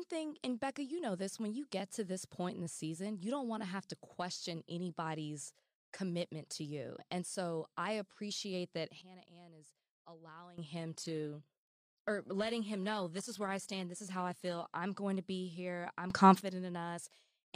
thing, and Becca, you know this, when you get to this point in the season, you don't want to have to question anybody's commitment to you. And so I appreciate that Hannah Ann is allowing him to or letting him know this is where I stand, this is how I feel, I'm going to be here, I'm confident in us.